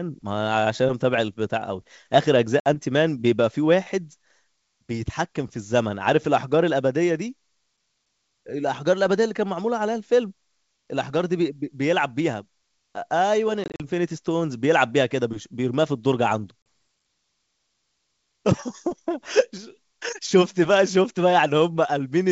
مان ما أنا عشان أنا متابع البتاع قوي اخر اجزاء انتي مان بيبقى في واحد بيتحكم في الزمن عارف الاحجار الابديه دي الاحجار الابديه اللي كان معموله عليها الفيلم الاحجار دي بي... بي- بيلعب بيها ايوه الانفينيتي ستونز بيلعب بيها كده بيش- بيرميها في الدرج عنده شفت بقى شفت بقى يعني هم قلبين